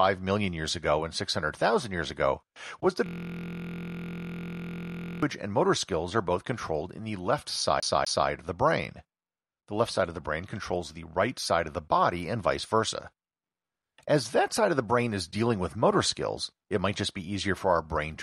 million years ago and 600,000 years ago was the Language and motor skills are both controlled in the left side of the brain. The left side of the brain controls the right side of the body and vice versa. As that side of the brain is dealing with motor skills, it might just be easier for our brain to